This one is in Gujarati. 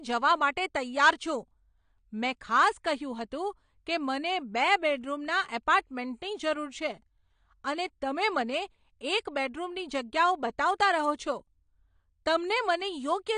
જવા માટે તૈયાર છું. મેં ખાસ કહ્યું હતું કે મને બે બેડરૂમના એપાર્ટમેન્ટની જરૂર છે, અને તમે મને એક બેડરૂમની જગ્યાઓ બતાવતા રહો છો. તમને મને યોગ્ય